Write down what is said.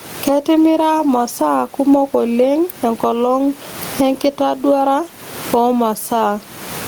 Ketimira masaa kumok oleng' enkolong' enkitaduara oo masaa